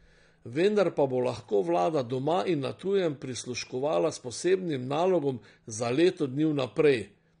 Vendar pa bo lahko vlada doma in na tujem prisluškovala s posebnim nalogom za leto dni vnaprej.